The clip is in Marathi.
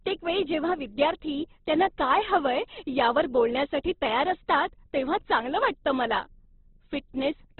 प्रत्येकवेळी जेव्हा विद्यार्थी त्यांना काय हवंय यावर बोलण्यासाठी तयार असतात तेव्हा चांगलं वाटतं मला. फिटनेस